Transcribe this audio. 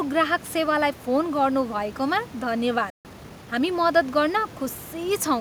ग्राहक सेवालाई फोन गर्नुभएकोमा धन्यवाद। हामी मद्दत गर्न खुसी छौँ।